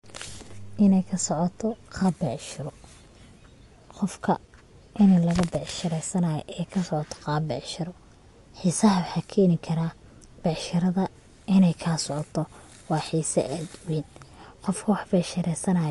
Inay kasocoto qab becshiro, qofka ini laga becshiresanayo ee kasocoto qab becshiro, xiisa waxa keeni karaa becshirada inay kaa socoto waa xiisa aad uweyn, qofka wax becshireesanayo